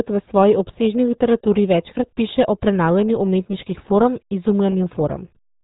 v svoji obsežni literaturi večkrat piše o prenavljanju umetniških form, izumljanju form.